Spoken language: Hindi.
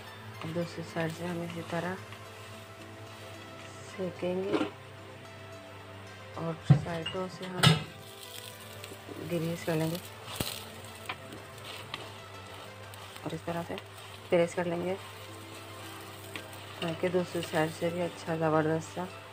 और दूसरी साइड से हम इसी तरह सेकेंगे और साइडों से हम ग्रीस कर लेंगे और इस तरह से प्रेस कर लेंगे ताकि दूसरी साइड से भी अच्छा ज़बरदस्त सा